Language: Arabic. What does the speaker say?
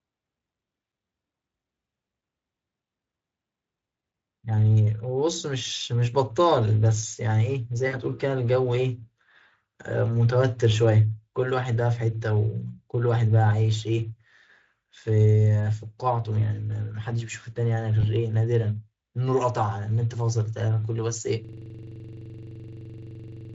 يعني بص مش مش بطال بس يعني ايه زي تقول كده الجو ايه آه، متوتر شويه كل واحد بقى في حته وكل واحد بقى عايش ايه في في قاعته يعني ما ما حدش بيشوف التاني يعني غير ايه نادرا النور قطع النت فاصل بتاع كله بس ايه لكن